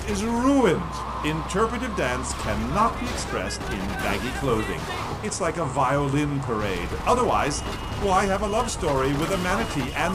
is ruined. Interpretive dance cannot be expressed in baggy clothing. It's like a violin parade. Otherwise, why have a love story with a manatee and